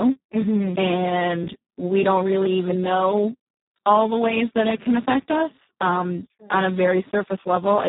mm-hmm. and we don't really even know all the ways that it can affect us um, on a very surface level. I